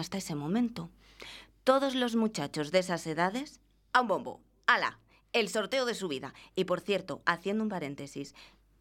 hasta ese momento. Todos los muchachos de esas edades, a un bombo, ala, el sorteo de su vida. Y por cierto, haciendo un paréntesis,